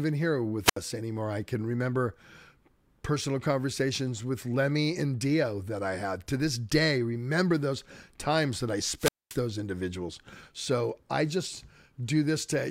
even here with us anymore. I can remember personal conversations with Lemmy and Dio that I had to this day. Remember those times that I spent those individuals. So I just do this to,